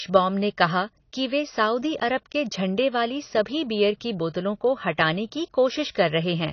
आइशबॉम ने कहा कि वे साऊदी अरब के झंडे वाली सभी बीयर की बोतलों को हटाने की कोशिश कर रहे हैं।